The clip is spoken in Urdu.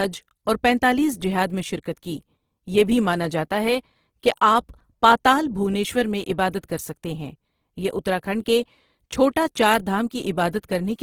حج اور پینتالیس جہاد میں شرکت کی یہ بھی مانا جاتا ہے کہ آپ پاتال بھونیشور میں عبادت کر سکتے ہیں، یہ اتراکھنڈ کے چھوٹا چار دھام کی عبادت کرنے